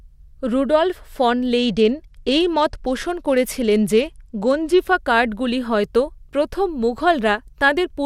Rudolph von Leyden এই মত পোষণ করেছিলেন যে, গঞ্জিফা কার্ডগুলি হয়ত প্রথম মুঘলরা তাঁদের